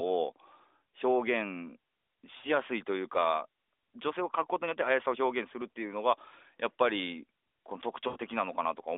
を表現しやすいというか女性を描くことによって怪しさを表現するっていうのがやっぱりこの特徴的なのかなとか